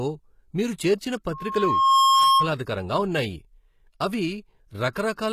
మీరు చేర్చిన పత్రికలు ఆహ్లాదకరంగా ఉన్నాయి. అవి రకరకాల